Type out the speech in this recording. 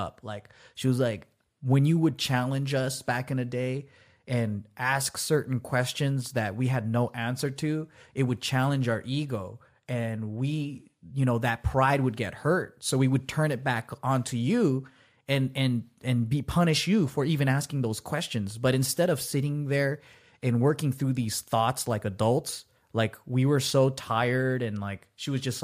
up." Like she was like, when you would challenge us back in the day, and ask certain questions that we had no answer to, it would challenge our ego. And we, you know, that pride would get hurt. So we would turn it back onto you and and and be punish you for even asking those questions. But instead of sitting there and working through these thoughts like adults, like we were so tired and like she was just